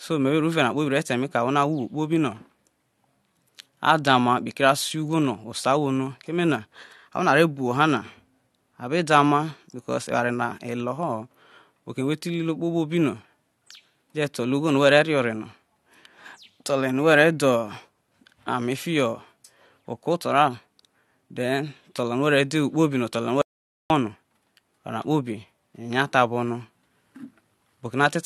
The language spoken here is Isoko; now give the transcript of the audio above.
so me be ro ure na kpobi ta eme ke ahwo uwo kpobi no, a dhoma kpekere a si ugho no osa uwo no aawo no a re bo uwo ha na abe dhome keme eware na eloho ho, bo oke no whe ti lu iluo̱ kpobi no je to̱lo̱ ugho no whe no whe be ro re ore no to̱lo̱ eno whe ro de ame fiho o̱ko̱ oto ra then to̱lo̱ ono whe ro de ame fiho o̱ko̱ oto ra then to̱lo̱ ono whe ro de ewu kpobbi tlo ono no eware ni kpobi eya thabo no bo oke na te ta